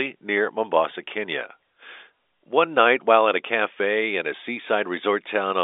near Mombasa, Kenya. One night, while at a cafe in a seaside resort town on